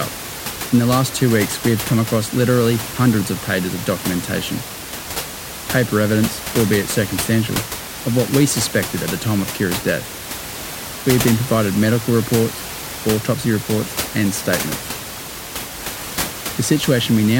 up. In the last two weeks, we have come across literally hundreds of pages of documentation. Paper evidence, albeit circumstantial, of what we suspected at the time of Kira's death. We have been provided medical reports, autopsy reports, and statements. The situation we now